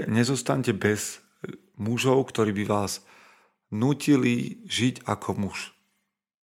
nezostante bez mužov, ktorí by vás nutili žiť ako muž.